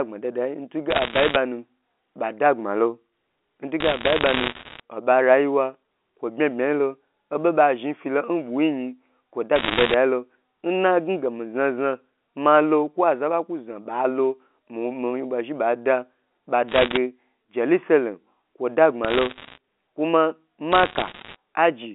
dagbma dadayi n twuge aba yi n ɓanu ɓa nu dagbma lo, n twuge abayi n ɓa nu oɓa rayuwa kwo bmya bmya yilo, oɓo n ɓa zhni fyi lo n ɓwuyi nyi, kwo dagbma dadayi lo, n na gnage mii znazna malo, kwo azan ɓa kwu zna ɓai lo, mii mii ɓa zhi ɓa ɓwa, ɓa daga yeluselem, kwo dagbma lo, kwuma makka, aji